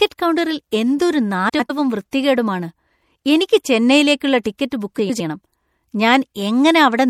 കൗണ്ടറിൽ എന്തൊരു നാറ്റവും വൃത്തികേടുമാണ്. എനിക്ക് ചെന്നൈയിലേക്കുള്ള ടിക്കറ്റ് ബുക്ക് ചെയ്യണം, ഞാൻ എങ്ങനെ അവിടെ